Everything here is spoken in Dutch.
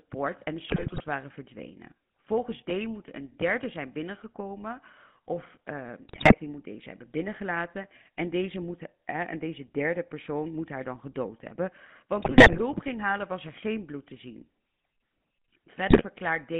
poort en de sleutels waren verdwenen. Volgens D moet een derde zijn binnengekomen of uh, eh, Hattie moet deze hebben binnengelaten en deze, moet, en deze derde persoon moet haar dan gedood hebben, want toen hij hulp ging halen was er geen bloed te zien. Verder verklaart D